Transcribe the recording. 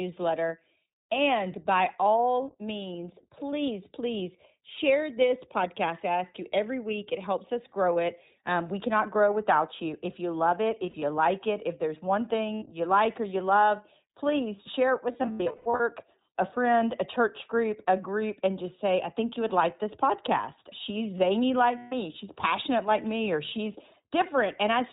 newsletter. And by all means, please, please share this podcast. I ask you every week. It helps us grow it. Um, we cannot grow without you. If you love it, if you like it, if there's one thing you like or you love, please share it with somebody at work, a friend, a church group, a group, and just say, I think you would like this podcast. She's zany like me. She's passionate like me, or she's different and I